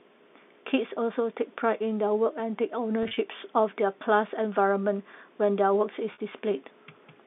kids also take pride in their work and take ownership of their class environment when their work is displayed